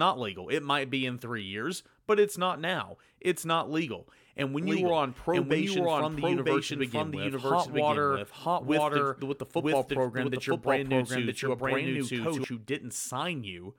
not legal. It might be in three years, but it's not now. It's not legal. And when you were on probation from the university to begin with, hot water with the with the football program that you're brand new to, to a brand new coach who didn't sign you,